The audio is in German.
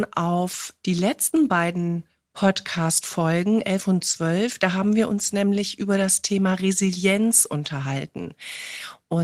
auf die letzten beiden Podcast-Folgen 11 und 12. Da haben wir uns nämlich über das Thema Resilienz unterhalten.